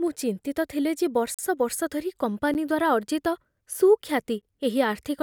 ମୁଁ ଚିନ୍ତିତ ଥିଲେ ଯେ ବର୍ଷ ବର୍ଷ ଧରି କମ୍ପାନୀ ଦ୍ୱାରା ଅର୍ଜିତ ସୁଖ୍ୟାତି ଏହି ଆର୍ଥିକ